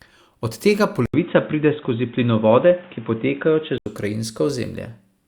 Od tega polovica pride skozi plinovode, ki potekajo čez ukrajinsko ozemlje.